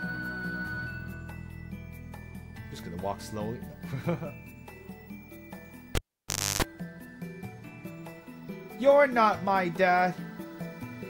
just gonna walk slowly. You're not my dad!